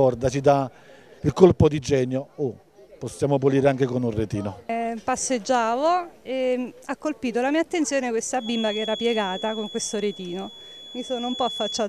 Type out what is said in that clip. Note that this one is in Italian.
ricorda, ci dà il colpo di genio, oh, possiamo pulire anche con un retino. Eh, passeggiavo e ha colpito la mia attenzione questa bimba che era piegata con questo retino. Mi sono un po' affacciata